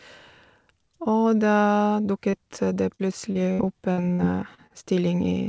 Og da dukket det plutselig opp en stilling i